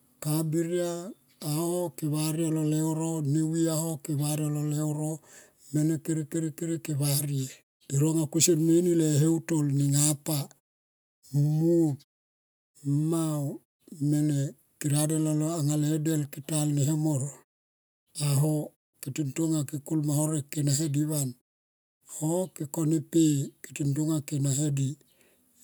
kabiria a ho aunga lo leuro, nevi aho ke varie anga lo leuro mene kere kere ke varie e ronga kusier me ini le heu tor ne nga pa, muop bung mau mene. Ke radel anga le de ke talo ne hemor aho. Ketin tonga ke kol ma horek ke naha di van oh ke koni e pe ketin tonga ke na he di.